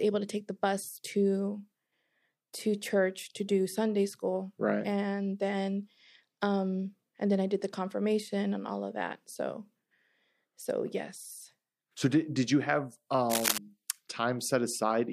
able to take the bus to to church to do Sunday school. Right. And then um and then I did the confirmation and all of that. So so yes. So did did you have um time set aside